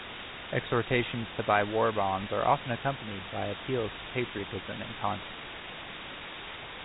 Exhortations to buy war bonds are often accompanied by appeals to patriotism and conscience.